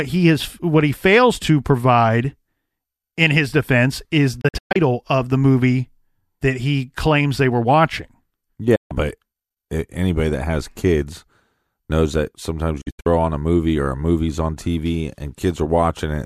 he is what he fails to provide in his defense is the title of the movie that he claims they were watching. Yeah, but anybody that has kids knows that sometimes you throw on a movie or a movie's on TV and kids are watching it,